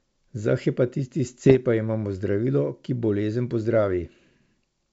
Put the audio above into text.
Za hepatitis C pa imamo zdravilo, ki bolezen pozdravi!